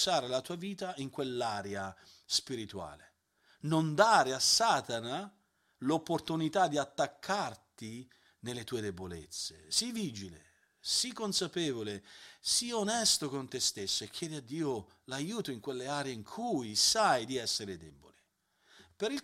la tua vita in quell'area spirituale. Non dare a Satana l'opportunità di attaccarti nelle tue debolezze. Sii vigile, sii consapevole, sii onesto con te stesso e chiedi a Dio l'aiuto in quelle aree in cui sai di essere debole. Per il